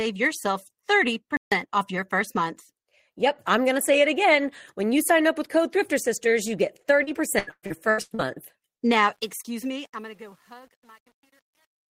save yourself 30% off your first month. Yep, I'm going to say it again. When you sign up with code Thrifter Sisters, you get 30% off your first month. Now, excuse me, I'm going to go hug my computer and phone to